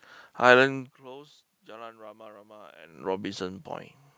Highland close Jalan Rama Rama and Robinson Point